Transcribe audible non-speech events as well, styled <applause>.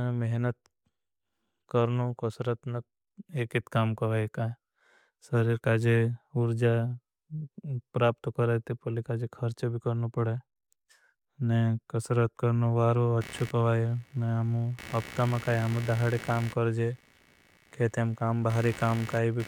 मेहनत। <hesitation> करनो कशरतना एकित काम कवाई। का जे उर्जा <hesitation> प्राप्त करें ते पुले का जे। खर्चो भी करनो पड़ा कशरत करनो वारो अच्छो कवाई। में काम करें जे खेतें काम बहरें काम काई भी